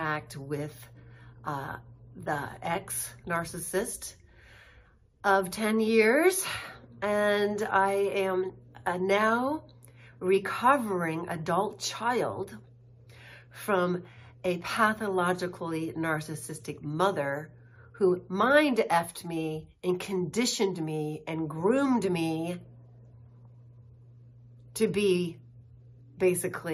with uh, the ex narcissist of 10 years, and I am a uh, now recovering adult child from a pathologically narcissistic mother who mind effed me and conditioned me and groomed me to be basically